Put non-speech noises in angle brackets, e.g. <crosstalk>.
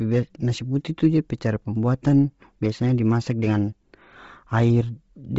<hesitation> nasi puti tu dia pe cara pembuatan biasanya dimasak dengan air